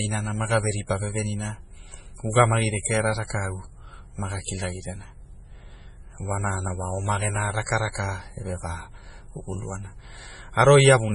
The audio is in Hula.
inainana maga veripa vevenina, ugamagi rekea rakau, maga kilagirana, warana wa oma gena raka raka, eve va, guguluana. Avo iavuna